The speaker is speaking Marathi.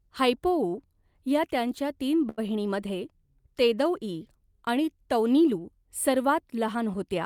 हैपोऊ हया त्यांच्या तीन बहिणीमध्ये तेदौई आणि तौनीलु सर्वांत लहान होत्या.